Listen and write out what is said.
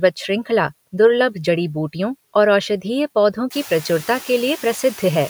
पर्वत श्रृंखला दुर्लभ जड़ी बूटियों और औषधीय पौधों की प्रचुरता के लिए प्रसिद्ध है।